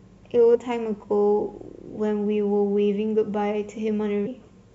it was ago when we were waving goodbye to him on a day